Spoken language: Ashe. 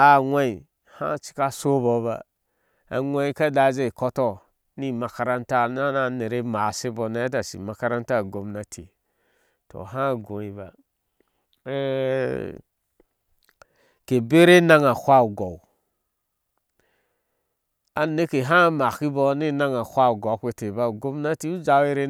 a gwei domin immakarante anere amaá agwei da cika a shabo báá aŋwei ka daje. kete na. nera a máá aŋwɛi a shaba na heti a shi imterata a gounati toh ha goi ba kebera eneŋ a hwau uguo, aneke wha makibɔɔ ba ne naga hwáá ogou ete báá ugounti u jawiyir